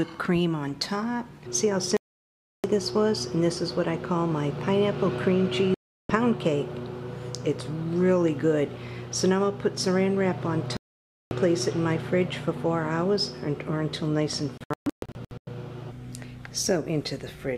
whipped cream on top. See how simple this was? And this is what I call my pineapple cream cheese pound cake. It's really good. So now I'll put saran wrap on top place it in my fridge for four hours or, or until nice and firm. So into the fridge